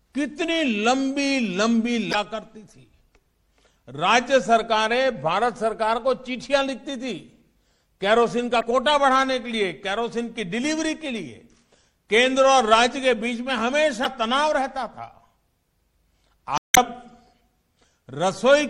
कितनी लंबी लंबी करती थी राज्य सरकारें भारत सरकार को चिट्ठियां लिखती थी केरोसिन का कोटा बढ़ाने के लिए केरोसिन की डिलीवरी के लिए केंद्र और राज्य के बीच में हमेशा तनाव रहता था जब रसोई